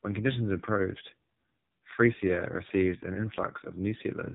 When conditions improved, Frisia received an influx of new settlers,